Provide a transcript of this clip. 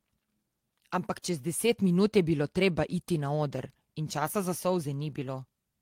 Ampak čez deset minut je bilo treba iti na oder in časa za solze ni bilo.